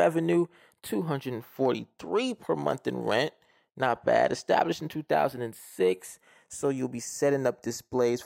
revenue, 243 per month in rent. Not bad. Established in 2006, so you'll be setting up displays